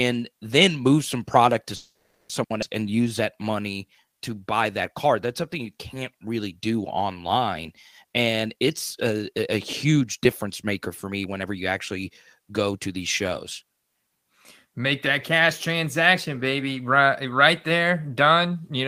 and then move some product to someone and use that money to buy that card. That's something you can't really do online. And it's a, a huge difference maker for me whenever you actually go to these shows. Make that cash transaction, baby. Right, right there, done. You